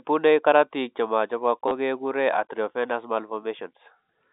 bune karotiik che machopok ko kekure arteriovenous malformations .